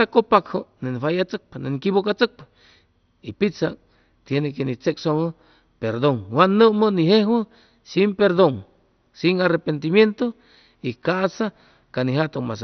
acʉpakjʉ nen fayachʉcpa nen quivʉcachʉcpa y pitzaŋ tien que ni checchʉŋʉ perdon wa nʉmʉ ni jejwʉ shin perdon sin arrepentimientu y ca'sa ca ni jatʉn